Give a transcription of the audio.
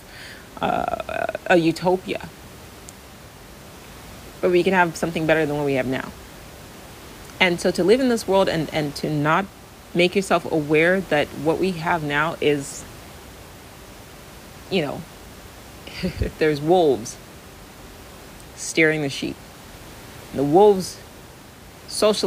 uh, a utopia but we can have something better than what we have now. And so to live in this world and, and to not make yourself aware that what we have now is, you know, there's wolves steering the sheep. And the wolves socialize